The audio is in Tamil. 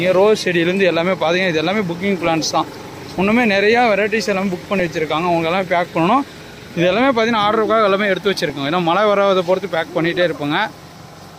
ரோஸ் செடியிலேருந்து எல்லாமே பார்த்தீங்கன்னா இது எல்லாமே புக்கிங் பிளான்ஸ் தான் ஒன்றுமே நிறையா வெரைட்டிஸ் எல்லாமே புக் பண்ணி வச்சுருக்காங்க உங்களுக்கு எல்லாமே பேக் பண்ணணும் இது எல்லாமே பார்த்தீங்கன்னா ஆர்டருக்காக எல்லாமே எடுத்து வச்சுருக்கோம் ஏன்னா மழை வராத பொறுத்து பேக் பண்ணிகிட்டே இருப்பாங்க